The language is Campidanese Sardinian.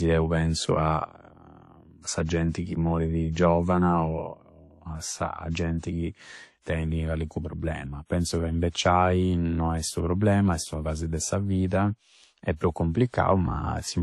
geu penzu a sa genti chi moridi giovana o a sa genti chi teidi callincu problema. Penzu ca imbecciai non esti u problema, esti ua fasi de sa vida. E' pru complicau ma